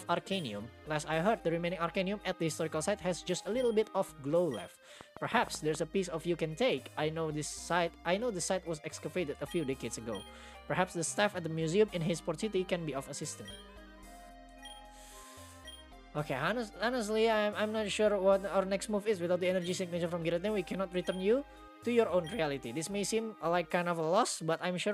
Arcanium. Last I heard, the remaining Arcanium at the historical site has just a little bit of glow left. Perhaps there's a piece of you can take. I know this site I know the site was excavated a few decades ago. Perhaps the staff at the museum in port City can be of assistance. Okay, honest, honestly, I'm, I'm not sure what our next move is. Without the energy signature from Giratina, we cannot return you to your own reality. This may seem like kind of a loss, but I'm sure